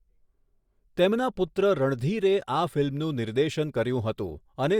તેમના પુત્ર રણધીરે આ ફિલ્મનું નિર્દેશન કર્યું હતું અને